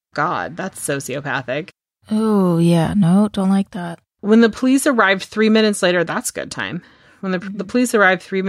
God, that's sociopathic. Oh, yeah. No, don't like that. When the police arrived three minutes later, that's good time. When the, the mm-hmm. police arrived three